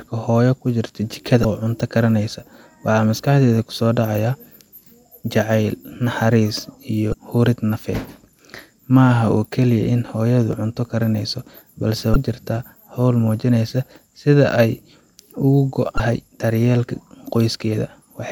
arko hooyo jikada oo cunto karineysa, waxa maskaxdayda kusoo dhacaya jacayl, naxariis, iyo hurid nafeed. Ma aha oo kaliya in hooyadu cunto karineyso, balse jirtaa hawl muujinaysa sida ay ugu go’an tahay daryeelka qoyskeeda. Waxay